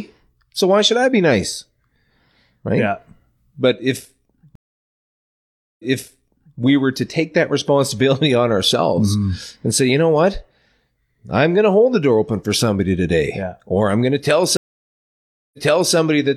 So why should I be nice? Right? Yeah. But if we were to take that responsibility on ourselves mm-hmm. and say, you know what? I'm going to hold the door open for somebody today. Yeah. Or I'm going to tell somebody that